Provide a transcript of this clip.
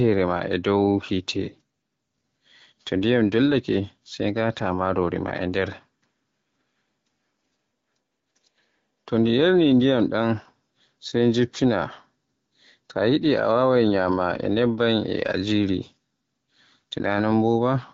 gahere maaɗa e dow hite to ndiyam dollaake sey ngata marori e nder. To ndi yarni ndiyam ɗam sai jiffina ta yiɗi a waawai nyama e nebban e yajiri. Tina non no